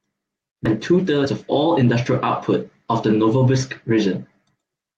than two-thirds of all industrial output of the Novosibirsk region.